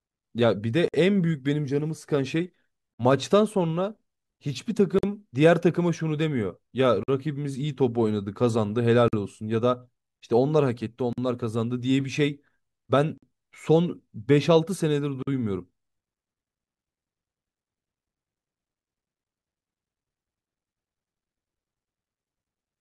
ya bir de en büyük benim canımı sıkan şey maçtan sonra hiçbir takım diğer takıma şunu demiyor. Ya rakibimiz iyi top oynadı, kazandı, helal olsun ya da işte onlar hak etti, onlar kazandı diye bir şey ben son beş altı senedir duymuyorum.